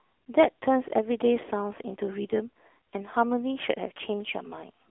that turns everyday sounds into rhythm and harmony should have changed your mind